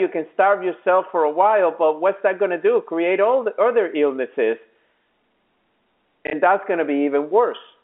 can starve yourself for a while, but what's that going to do? Create all the other illnesses, and that's going to be even worse.